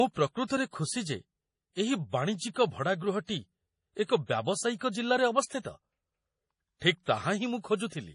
ମୁଁ ପ୍ରକୃତରେ ଖୁସି ଯେ ଏହି ବାଣିଜ୍ୟିକ ଭଡ଼ାଗୃହଟି ଏକ ବ୍ୟାବସାୟିକ ଜିଲ୍ଲାରେ ଅବସ୍ଥିତ। ଠିକ୍ ତାହା ହିଁ ମୁଁ ଖୋଜୁଥିଲି।